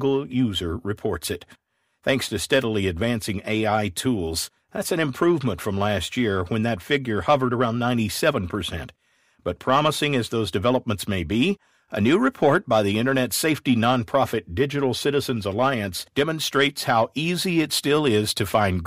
user reports it. Thanks to steadily advancing AI tools, that's an improvement from last year when that figure hovered around 97%. But promising as those developments may be, a new report by the internet safety nonprofit Digital Citizens Alliance demonstrates how easy it still is to find